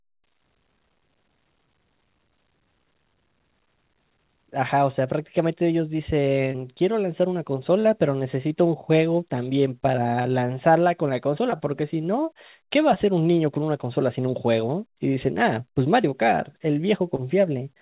ajá, o sea, prácticamente ellos dicen, quiero lanzar una consola, pero necesito un juego también para lanzarla con la consola, porque si no, ¿qué va a hacer un niño con una consola sin un juego? Y dicen, ah, pues Mario Kart, el viejo confiable.